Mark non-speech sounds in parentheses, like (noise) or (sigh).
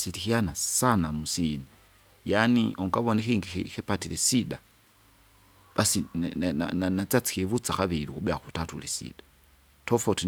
sisilikiana sana musimba. Yaani ungavona ikingi ki- kipatire isida, (noise) basi ne- ne- na- na- asasi ikivusa kaviri ukubia kutatu ulisida, tofauti